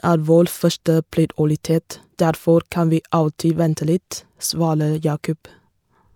er vår første prioritet; derfor kan vi alltid vente litt, svarer Yaqub.